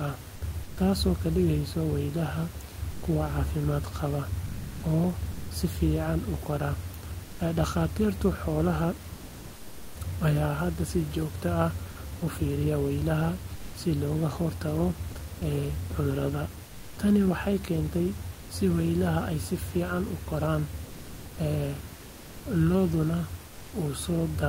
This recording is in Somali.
ah, taasoo ka dhigeysa waylaha kuwo caafimaad qaba oo si fiican u koraa. Dhakhaatiirta xoolaha ayaa hadda si joogto ah u fiiriya waylaha si looga hortago cudurada. Tani waxay keentay in waylaha ay si fiican u koraan, lo’duna u soo